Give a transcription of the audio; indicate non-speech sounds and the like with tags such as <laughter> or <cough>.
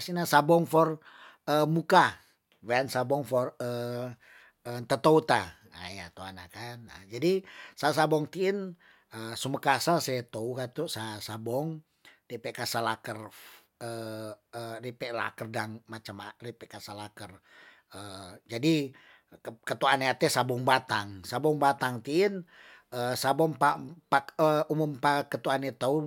kasina sabong for muka, wean sabong for <hesitation> totouta, ya tuana kan, jadi sa sabong tin sumekasa, se tou katu sa sabong depe kasa laker, <hesitation> (a) jadi depe laker dang, macem- ma, depe kasa laker, <hesitation> jadi, ke tuane te ya sabung batang, sabong batang tin <hesitation> sabong pa'- pak- pak umum- pa ke tuane toun